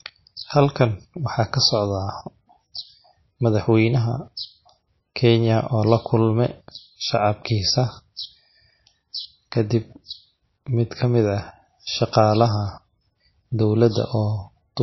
Halkan waxaa ka socdaa madaxweynaha kenya oo la kulmay shacabkiisa kadib mid kamid eh shaqaalaha dowlada oo